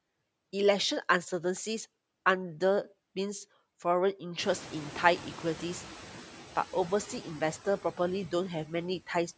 election undermines foreign interest in Thai equities but overseas investors probably don't have many Thai